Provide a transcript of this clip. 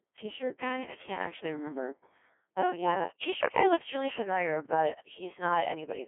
T-shirt guy, I can't actually remember. Oh yeah, T-shirt guy looks really familiar, but he's not anybody